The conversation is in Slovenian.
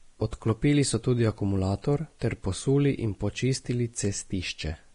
Odklopili so tudi akumulator ter posuli in počistili cestišče.